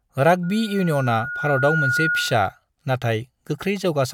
rugby इउनियनआ भारतआव मोनसे फिसा, नाथाय गोख्रै